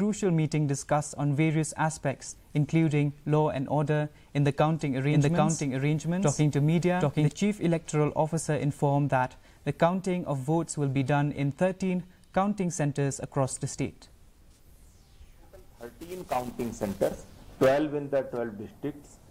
crucial meeting discussed on various aspects including law and order in the counting arrangements, Talking to media, the chief electoral officer informed that the counting of votes will be done in 13 counting centers across the state. 13 counting centers, 12 in the 12 districts